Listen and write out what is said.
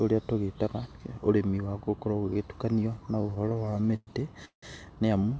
ũria tũgĩtaga ũrĩmi wa gũkorwo ũgĩgĩtukania na ũhoro wa mĩtĩ, nĩ amu